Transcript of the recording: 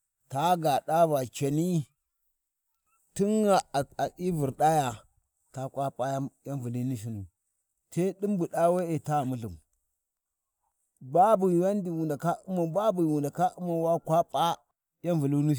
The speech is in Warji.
taga ɗa va cani tingha hyi Vurɗaya ta kwa yan-yan Vuli nufinu te ɗin bu ɗa we-e ta Mulhau, babu yandi wu ndaka U'mau, babu yandi wu ndaka U'ma wa kwa p’a yau Vulu